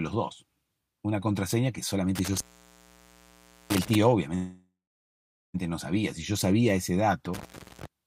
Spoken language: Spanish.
los dos. Una contraseña que solamente tío obviamente no sabía. Si yo sabía ese dato,